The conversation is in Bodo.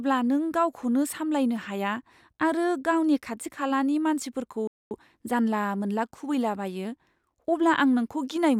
जेब्ला नों गावखौनो सामलायनो हाया आरो गावनि खाथि खालानि मानसिफोरखौ जानला मोनला खुबैला बायो, अब्ला आं नोंखौ गिनाय